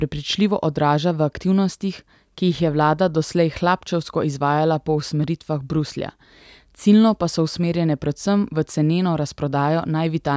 prepričljivo odraža v aktivnostih, ki jih je vlada doslej hlapčevsko izvajala po usmeritvah Bruslja, ciljno pa so usmerjene predvsem v ceneno razprodajo